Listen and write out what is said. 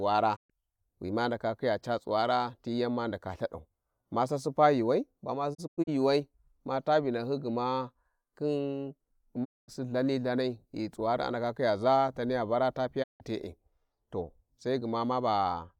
tsuwara Wi ma ndaka khiya & tsuwara ti ti. yan ma ndako Ikhaday, ma sassipa yuuuwa bamasiosipyi yuuwai ma ta vinahyi gma khin u'maknisi gani chanai ghi tsuwari a ndaka khiya zataniya vara te piya tec to sai gma maba